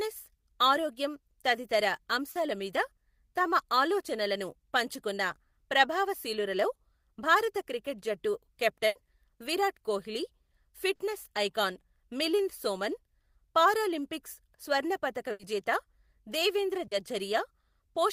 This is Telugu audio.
నెస్, ఆరోగ్యం తదితర అంశాలమీద తమ ఆలొచనలను పంచుకున్న ప్రభావశీలురలో భారత క్రికెట్ జట్టు captain Virat Kohli, fitness icon Milind Soman, Paralympics స్వర్ణపతక విజేత దేవేంద్ర జఝారియా,